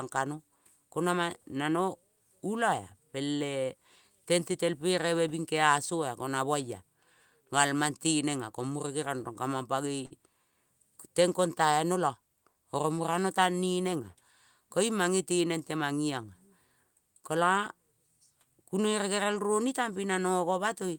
kano ka nano ula ele tente tel pereve binkeasoa kona baia gal-e mangte nenga. Ko mure geriong rong kamang pangoi teng konta no la. Oro mure notang ne neng. Koiung mange teneng temeing iong. Kola kunei re gere roni tang ping nano gotavoi